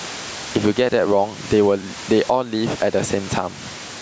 if you get that wrong they will they all leave at the same time